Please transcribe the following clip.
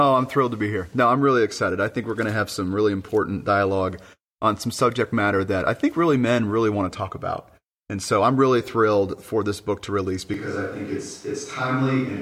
Oh, I'm thrilled to be here. No, I'm really excited. I think we're going to have some really important dialogue on some subject matter that I think really men really want to talk about. And so I'm really thrilled for this book to release because I think it's it's timely and